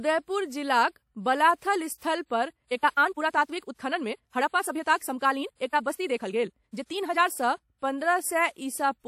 उदयपुर जिलाक बलाथल स्थलपर, एकटा आन पुरातात्त्विक उत्खननमे, हड़प्पा सभ्यताक समकालीन, एकटा बस्ती देखल गेल, जे तीन हजार सँ पन्द्रह सए ईसा